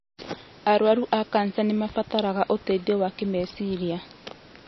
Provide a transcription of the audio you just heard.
Arwaru a kanja nĩmarabatara ũteithio wa kĩmeciria